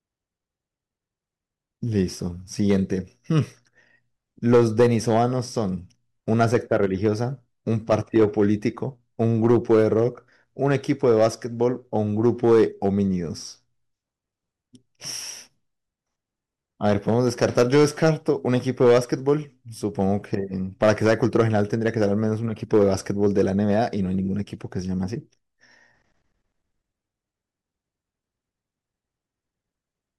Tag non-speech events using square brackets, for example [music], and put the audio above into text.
Listo. Siguiente. [laughs] Los denisovanos son una secta religiosa, un partido político, un grupo de rock, un equipo de básquetbol o un grupo de homínidos. A ver, podemos descartar. Yo descarto un equipo de básquetbol. Supongo que para que sea de cultura general tendría que ser al menos un equipo de básquetbol de la NBA y no hay ningún equipo que se llame así.